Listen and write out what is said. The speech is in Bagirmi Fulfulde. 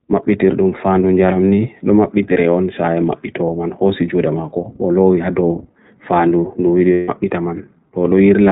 Makbitir dun faan dun jaram ni, lumakbitir eon saye Makbitor man hosi juda mako, oloi hado faan dun nuwirio Makbitaman, oloirla